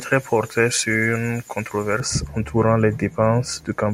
retrait portait sur une controverse entourant les dépenses de campagne